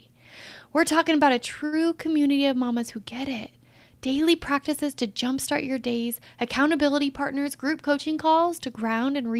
We're talking about a true community of mamas who get it. Daily practices to jumpstart your days, accountability partners, group coaching calls to ground and